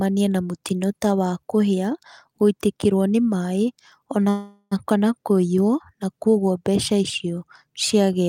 na mũtino ta wakũhia, gũitĩkĩrũo nĩ maĩ ona kana kũiywo na koguo mbeca icio ciage